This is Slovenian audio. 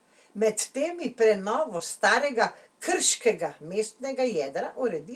Med temi prenovo starega krškega mestnega jedra, ureditev